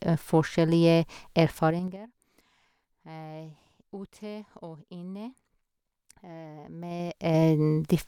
forskjellige erfaringer ute og inne med en